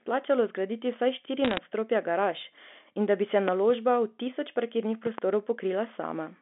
splačalo zgraditi vsaj štiri nadstropja garaž in da bi se naložba v tisoč parkirnih prostorov pokrila sama.